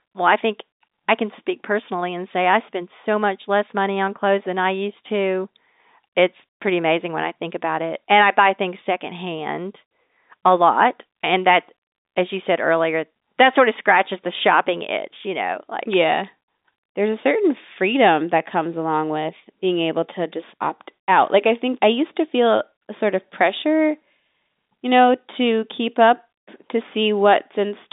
Well, I think I can speak personally and say I spend so much less money on clothes than I used to it's pretty amazing when I think about it. And I buy things secondhand a lot. And that, as you said earlier, that sort of scratches the shopping itch, you know? Like, yeah. There's a certain freedom that comes along with being able to just opt out. Like, I think I used to feel a sort of pressure, you know, to keep up to see what's in